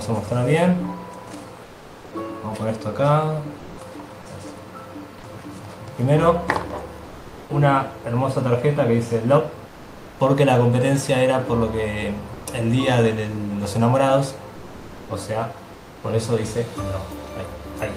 a mostrar bien. Vamos a poner esto acá. Primero, una hermosa tarjeta que dice Love, porque la competencia era por lo que el día de los enamorados o sea, por eso dice no. Ahí.